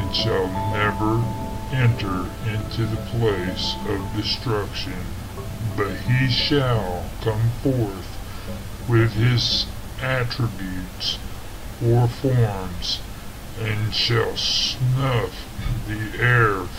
and shall never enter into the place of destruction, but he shall come forth with his attributes or forms, and shall snuff the air